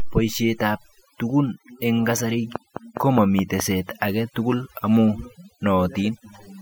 Boishet ab tugun eng kasari komamii teset age tugul amuu nootin.